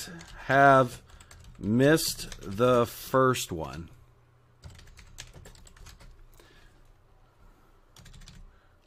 have missed the first one.